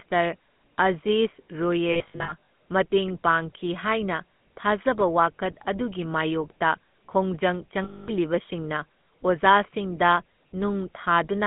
ꯑꯖꯤꯖ ꯔꯣꯌꯦꯁꯅ ꯃꯇꯦꯡ ꯄꯥꯡꯈꯤ ꯍꯥꯢꯅ ꯊꯥꯖꯕ ꯋꯥꯀꯠ ꯑꯗꯨꯒꯤ ꯃꯥꯢꯌꯣꯛꯇ ꯈꯣꯡꯖꯪ ꯆꯪꯁꯤꯜꯂꯤꯕꯁꯤꯡꯅ ꯑꯣꯖꯥꯁꯤꯡꯗ ꯅꯨꯡ ꯊꯥꯗꯨꯅ